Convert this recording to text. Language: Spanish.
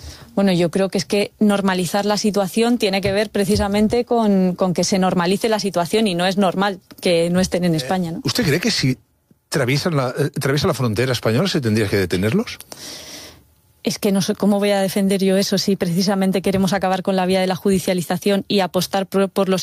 Bueno, yo creo que es que normalizar la situación tiene que ver precisamente con, que se normalice la situación y no es normal que no estén en eh, España. ¿Usted cree que si atraviesan la, eh, la frontera española se tendría que detenerlos? es que no sé cómo voy a defender yo eso si precisamente queremos acabar con la vía de la judicialización y apostar por, los